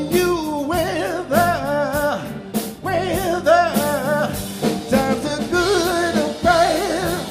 you with